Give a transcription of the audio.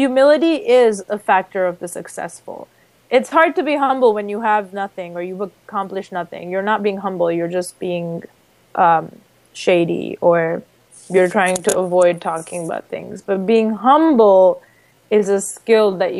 Humility is a factor of the successful. It's hard to be humble when you have nothing or you've accomplished nothing. You're not being humble, you're just being um, shady or you're trying to avoid talking about things. But being humble is a skill that